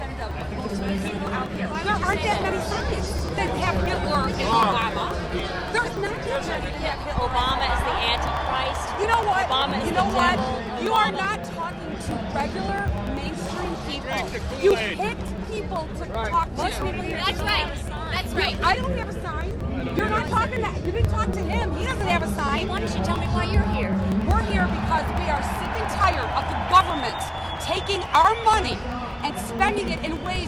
of most of the people out here. There aren't that many signs that have Hitler and Obama. There does not get judged. Obama is the Antichrist. You know what? Obama you know what? Devil. You Obama. are not talking to regular mainstream people. You picked people to right. talk to. Most people you That's right. That's right. I don't have a sign. You're not talking to. You didn't talk to him. He doesn't have a sign. Hey, why don't you tell me why you're here? We're here because we are sick and tired of the government taking our money and spending it in ways